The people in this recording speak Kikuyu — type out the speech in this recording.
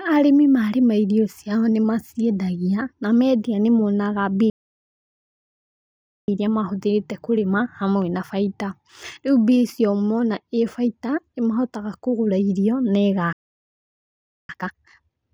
Arĩmi marĩma irio ciao nĩmaciendagia na mendia nĩ monaga mbia iria mahũthĩrĩte kũrĩma hamwe na bainda, rĩu mbia icio mona ĩ bainda, nĩmahotaga kũgũra irio na ĩgaka